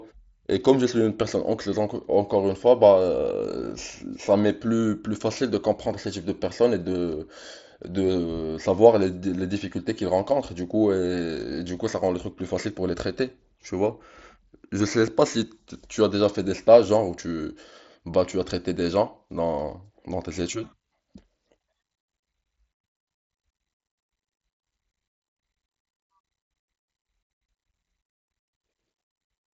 Et comme je suis une personne anxieuse, enco- encore une fois, bah, euh, ça m'est plus, plus facile de comprendre ce type de personnes et de, de savoir les, les difficultés qu'ils rencontrent, du coup, et, et du coup, ça rend le truc plus facile pour les traiter, tu vois. Je sais pas si t- tu as déjà fait des stages, genre, où tu, bah, tu as traité des gens dans, dans tes études.